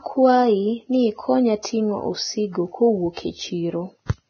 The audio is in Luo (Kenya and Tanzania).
Akwayi ni ikonya ting`o osigo kowuok e chiro.